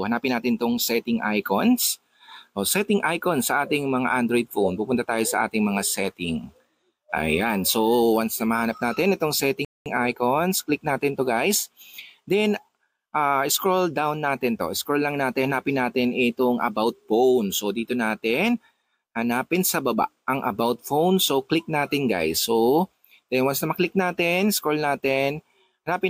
hanapin natin tong setting icons. O setting icon sa ating mga Android phone. Pupunta tayo sa ating mga setting. Ayan. So once na mahanap natin itong setting icons, click natin to guys. Then uh, scroll down natin to. Scroll lang natin, hanapin natin itong about phone. So dito natin, hanapin sa baba ang about phone. So click natin guys. So then once na maklik natin, scroll natin, Hanapin